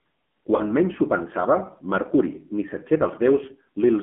Quan menys s'ho pensava, Mercuri, missatger dels déus, li'ls